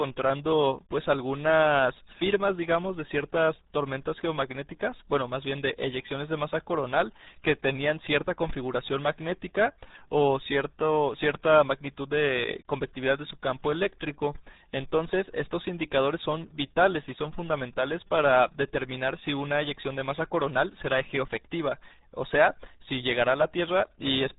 encontrando pues algunas firmas, digamos, de ciertas tormentas geomagnéticas, bueno, más bien de eyecciones de masa coronal que tenían cierta configuración magnética o cierto, cierta magnitud de convectividad de su campo eléctrico. Entonces, estos indicadores son vitales y son fundamentales para determinar si una eyección de masa coronal será geoefectiva, o sea, si llegará a la Tierra y es